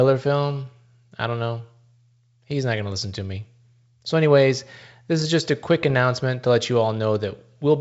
Miller film. I don't know. He's not going to listen to me. So, anyways, this is just a quick announcement to let you all know that we'll